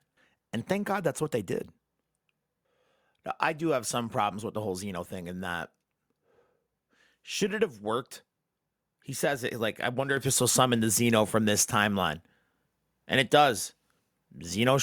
And thank God that's what they did. Now, I do have some problems with the whole Zeno thing and that should it have worked? He says it like, I wonder if this will summon the Zeno from this timeline. And it does. Zeno